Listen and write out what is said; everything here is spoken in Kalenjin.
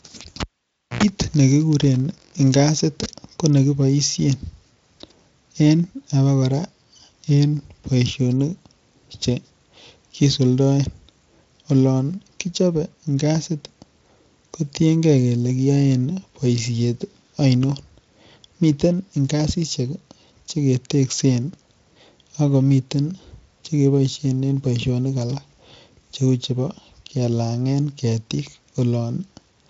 Kit ne kiguren ngazit ko ne kiboisien en abakora en boisionik Che kisuldaen olon kichobe ngazit kotienge kole kiyoen boisiet ainon miten ngasisiek Che keteksen ak komiten Che keboisien en boisionik alak Cheu chebo kelangen ketik olon